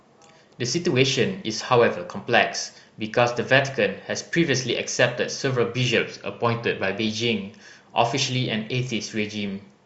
the situation is however complex because the Vatican has previously accepted several bishops appointed by Beijing officially an atheist regime